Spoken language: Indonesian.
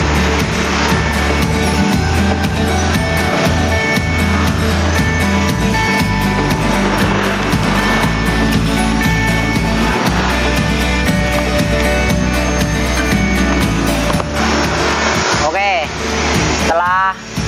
Oke, setelah